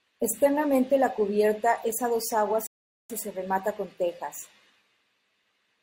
Externamente la cubierta es a dos aguas y se remata con tejas.